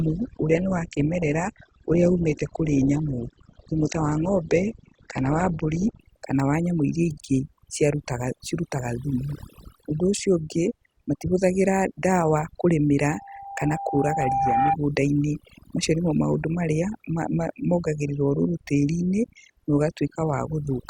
ũrĩa nĩ wa kĩmerera ũrĩa ũmĩte kũrĩ nyamũ. Thumu ta wa ng'ombe, kana wa mbũri, kana wa nyamũ iria ingĩ ciarutaga, cirutaga thumu. Ũndũ ũcio ũngĩ matihũthagĩra ndawa kũrĩmĩra kana kũraga ria mĩgũnda-inĩ. Macio nĩmo maũndũ marĩa mongagĩrĩra ũrũrũ tĩĩri-inĩ nogatwĩka wa gũthũkanga.